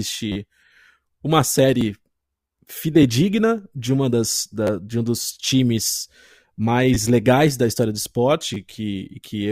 assistir uma série fidedigna de uma das da, de um dos times mais legais da história do esporte que que